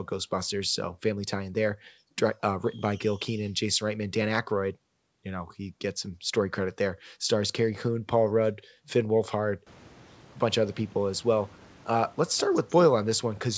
Ghostbusters. So family tie in there. Direct, uh, written by Gil Kenan, Jason Reitman, Dan Aykroyd. You know, he gets some story credit there. Stars Carrie Coon, Paul Rudd, Finn Wolfhard, a bunch of other people as well. Uh, let's start with Boyle on this one because